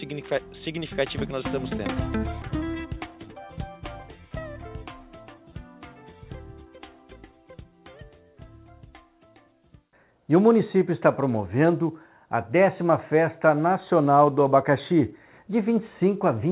significativa que nós estamos tendo. E o município está promovendo a décima Festa Nacional do Abacaxi, de 25 a